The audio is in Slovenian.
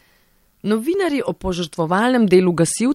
Novinarji o požrtvovalnem delu gasilcev,